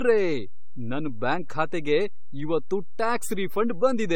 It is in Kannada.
ಹುರ್ರೇ! ನನ್ ಬ್ಯಾಂಕ್ ಖಾತೆಗೆ ಇವತ್ತು ಟ್ಯಾಕ್ಸ್ ರೀಫಂಡ್ ಬಂದಿದೆ!